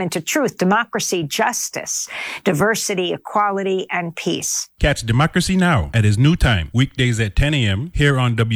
to truth, democracy, justice, diversity, equality, and peace. Catch Democracy Now! at its new time, weekdays at 10 a.m. here on